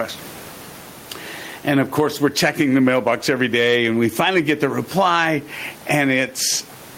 And of course, we're checking the mailbox every day and we finally get the reply and it's,